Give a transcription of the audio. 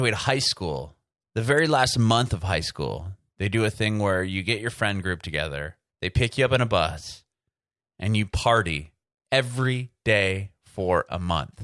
high school, the very last month of high school, they do a thing where you get your friend group together, they pick you up in a bus, and you party every day for a month.